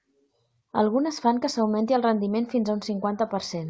Algunes fan que s'augmenti el rendiment fins a un cinquanta per cent,